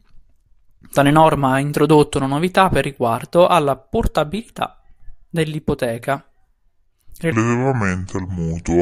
Tale norma ha introdotto una novità per riguardo alla portabilità dell'ipoteca relativamente al mutuo.